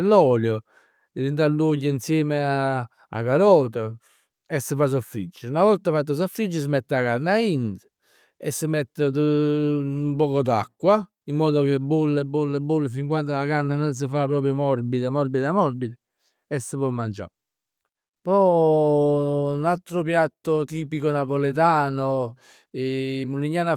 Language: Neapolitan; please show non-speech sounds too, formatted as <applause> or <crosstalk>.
nell'olio. Dint 'a l'uoglio insieme 'a carot e si fa soffriggere. 'Na volta fatto soffriggere s' mett 'a carne aint e s' mett <hesitation> un poco d'acqua, in modo che bolle bolle bolle fin quando 'a carne non si fa proprio morbida morbida morbida e s' pò mangià. Pò <hesitation> n'altro piatto tipico napoletano, 'e mulignan a